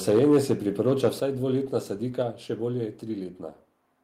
sajenje se priporoča vsaj dvoletna sadika še bolje tri letna.